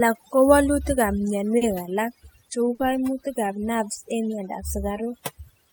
alak ko walutik ab mionwek alak, cheu koimutik ab nerves en miandap sigaruk